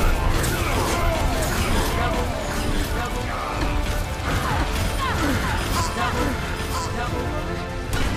Double. Double.